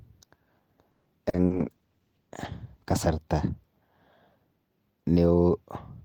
eng kasarta neo